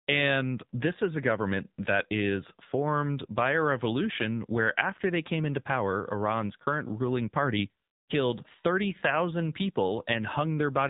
And this is a government that is formed by a revolution where, after they came into power, Iran's current ruling party killed 30,000 people and hung their bodies